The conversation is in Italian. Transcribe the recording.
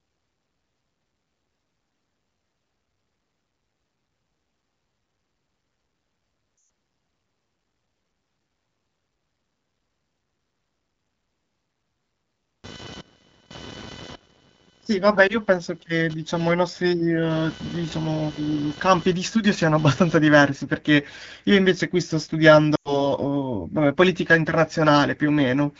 Sì, vabbè, io penso che diciamo, i nostri eh, diciamo, campi di studio siano abbastanza diversi, perché io invece qui sto studiando eh, vabbè, politica internazionale più o meno,